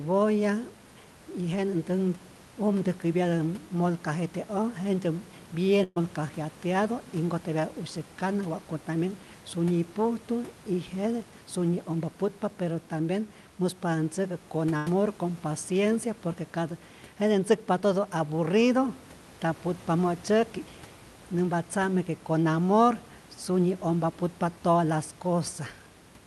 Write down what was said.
cebolla y jenä ntänh ntänhtäjkäpyatä molcajete'oj, jentyä bien molcajeteado y nkotapyatä usyak kana wa'ku tambien sunyi pujtu y jete sunyi ompa putpa, pero tambien muspatä ntzäkä con amor, con paciencia, por que katä jete ntzäkpa todo aburrido nta putpa mä'tzyäki', numpa tzame que con amor sunyi ompa putpa toda las cosa,